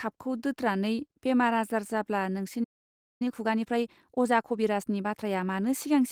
खापखौ दोत्रानै बेमार आजार जाब्ला नोंसिनि खुगानिफ्रय अजा खबिराजनि बाथ्राया मानो सिगां